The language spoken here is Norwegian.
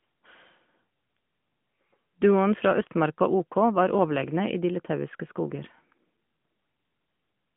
Duoen fra Østmarka OK var overlegne i de litauiske skoger.